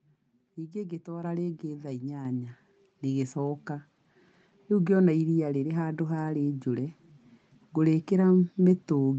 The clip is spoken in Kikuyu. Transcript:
ningĩ ngĩtwara rĩngĩ thaa inyanya, rĩgĩcoka. Rĩu ngĩona iria rĩrĩ handũ rĩ njũre, ngũrĩĩkĩra mĩtũngi,